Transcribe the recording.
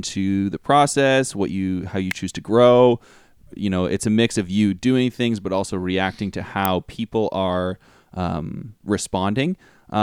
into the process, what you how you choose to grow. You know, it's a mix of you doing things, but also reacting to how people are um, responding.